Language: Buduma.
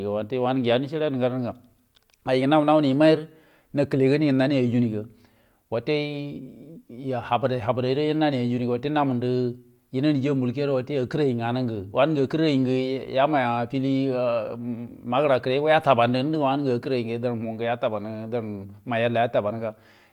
wute yanendi shiryadugo nauni yimai yikele gede gan yuju an wute ya ha habidenudo yamunja yinenja yumulgede yeco nganinge wonige ackirwoco ya mai ya fili wo megra kiri yalibainge in wanigu ackirra ge yatibanu ga mai yalla yatilabaiga.